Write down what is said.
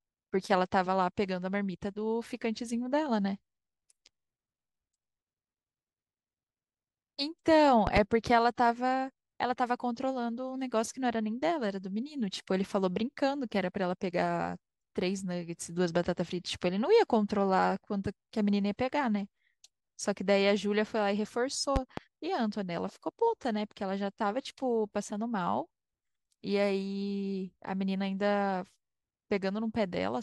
porque ela tava lá pegando a marmita do ficantezinho dela, né? Então, é porque ela tava, ela tava controlando um negócio que não era nem dela, era do menino. Tipo, ele falou brincando que era pra ela pegar três nuggets e duas batatas fritas. Tipo, ele não ia controlar quanto que a menina ia pegar, né? Só que daí a Júlia foi lá e reforçou. E a Antonella ficou puta, né? Porque ela já tava, tipo, passando mal. E aí a menina ainda pegando no pé dela,